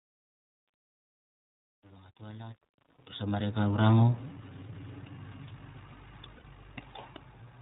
Ngun boda gua yar, iva ngua tu alat, pas sama rega vra ngo,